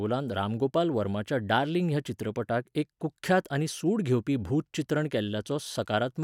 देओलान रामगोपाल वर्माच्या डार्लिंग ह्या चित्रपटाक एक कुख्यात आनी सूड घेवपी भूत चित्रण केल्ल्याचो सकारात्मक